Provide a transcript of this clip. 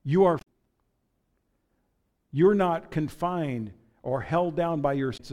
You are You're not confined or held down by your circumstances